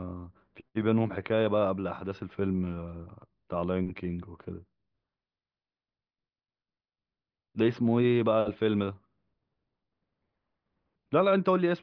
في بينهم حكاية بقى قبل احداث الفيلم آه، بتاع لاين كينج وكده ده اسمه ايه بقى الفيلم ده لا لا انت قول لي